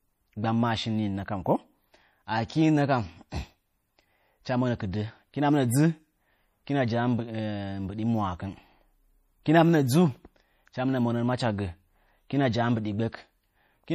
gbammaashi nii nə kam ko. Akii nə kam hɨcha monə kɨdəh hɨkina mɨnə dzɨ hɨkina ja'a mbɨɗi mwaakɨn. Hɨkina mɨnə dzuu hɨcha monən macha gə hikina rə pu mbɨɗi gbək. Hɨkina